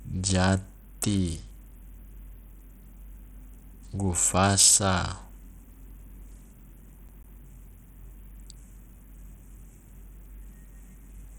jati, gufasa,